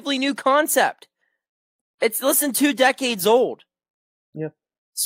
new concept. It's less than two decades old. Yeah.